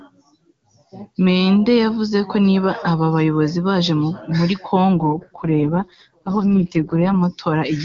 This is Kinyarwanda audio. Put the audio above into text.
Mende yavuze ko niba aba bayobozi baje muri Kongo kureba aho imyiteguro y’amatora